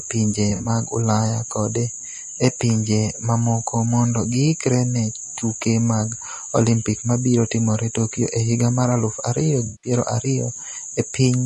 pinje mag Ulaya koda e pinje mamoko mondo giikre ne tuke mag Olimpik ma biro timore Tokyo e higa mar aluf ariyo piero ariyo e piny